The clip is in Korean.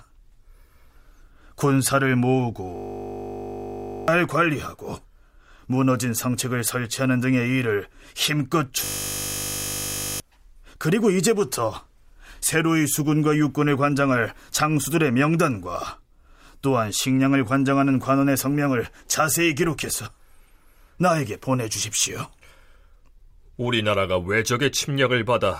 군사를 모으고 잘 관리하고 무너진 상책을 설치하는 등의 일을 힘껏 그리고 이제부터 새로이 수군과 육군을 관장할 장수들의 명단과 또한 식량을 관장하는 관원의 성명을 자세히 기록해서 나에게 보내주십시오. 우리나라가 외적의 침략을 받아